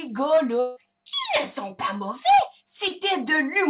gars là, ils ne sont pas mauvais c'était de